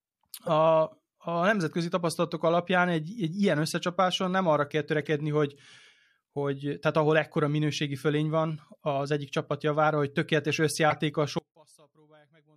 A, a nemzetközi tapasztalatok alapján egy, egy ilyen összecsapáson nem arra kell törekedni, hogy, hogy tehát ahol ekkora minőségi fölény van az egyik csapat javára, hogy tökéletes összjátéka, sok passzal próbálják megbontani